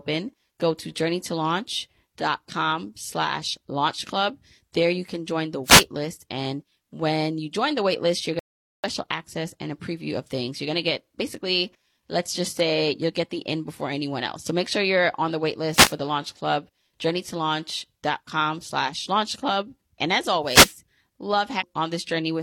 open, go to journeytolaunch.com slash launch club. There you can join the waitlist and when you join the waitlist, you're going special access and a preview of things. You're going to get basically, let's just say you'll get the in before anyone else. So make sure you're on the waitlist for the launch club journeytolaunch.com slash launch club. And as always, love having on this journey